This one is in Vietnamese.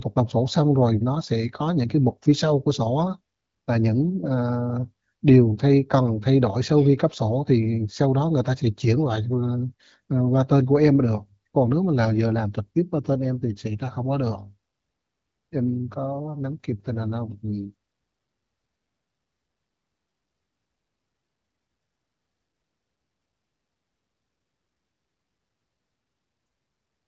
tục làm sổ xong rồi nó sẽ có những cái mục phía sau của sổ á, là những à, điều thay cần thay đổi sau khi cấp sổ thì sau đó người ta sẽ chuyển lại ờ, qua tên của em mới được còn nếu mà là giờ làm trực tiếp qua tên em thì sẽ ra không có được em có nắm kịp tình hình không ừ.